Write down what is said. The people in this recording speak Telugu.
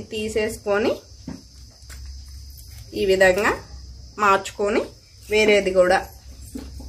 తీసేసుకొని ఈ విధంగా మార్చుకొని వేరేది కూడా